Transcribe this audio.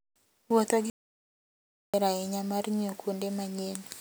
Wuotho gi ahinya mar ng'iyo kuonde manyien.